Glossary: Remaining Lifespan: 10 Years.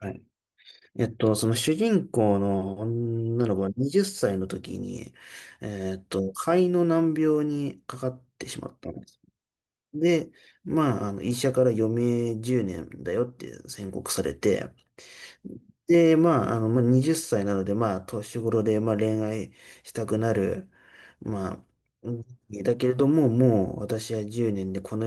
はいえっと、その主人公の女の子は20歳の時に、えっと、肺の難病にかかってしまったんです。で、まあ、あの、医者から余命10年だよって宣告されて、で、まあ、あの、もう20歳なので、まあ、年頃で、まあ、恋愛したくなる、まあ、だけれども、もう、私は10年でこの